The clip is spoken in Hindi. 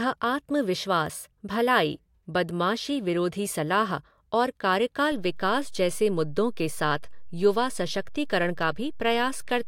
आत्मविश्वास, भलाई, बदमाशी विरोधी सलाह और कार्यकाल विकास जैसे मुद्दों के साथ युवा सशक्तिकरण का भी प्रयास करता